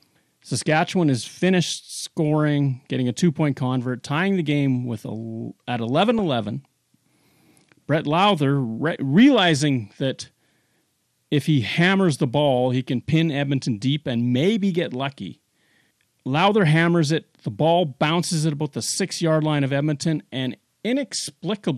Saskatchewan is finished scoring, getting a two point convert, tying the game with a, at 11 11. Brett Lauther, re- realizing that if he hammers the ball, he can pin Edmonton deep and maybe get lucky. Lauther hammers it. The ball bounces at about the six yard line of Edmonton, and Inexplicably,